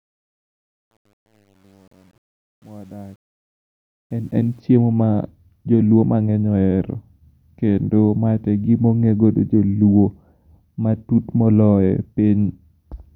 yot mang'eny kabisa e aluora mwadakie. En chiemo ma joluo mang'eny ohero, kendo ma to egima ong'ee godo joluo, matut moloyo e piny